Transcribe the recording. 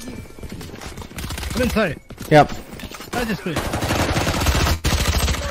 I'm inside. Yep. I just quit.